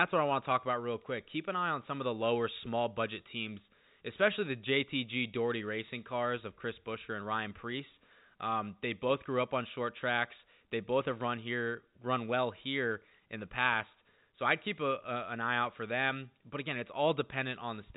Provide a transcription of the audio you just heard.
that's what I want to talk about real quick. Keep an eye on some of the lower, small budget teams, especially the JTG Doherty Racing cars of Chris Buescher and Ryan Preece. Um, they both grew up on short tracks. They both have run here, run well here in the past. So I'd keep a, a, an eye out for them. But again, it's all dependent on the